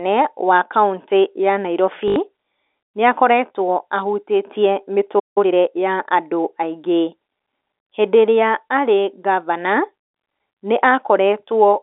tene wa kauntĩ ya Nairobi, nĩ akoretwo ahutĩtie mĩtũrĩre ya andũ aingĩ, hĩndĩ ĩrĩa arĩ ngabana, nĩ akoretwo